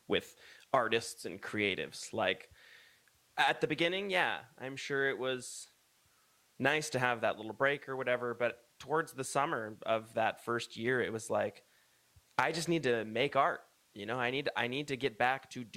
with artists and creatives. Like at the beginning, yeah, I'm sure it was nice to have that little break or whatever, but towards the summer of that first year, it was like, I just need to make art. You know, I need I need to get back to